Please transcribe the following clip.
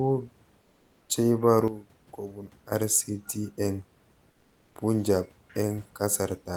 Tuguk cheibaru kopun RCT eng' punjab eng' kasarta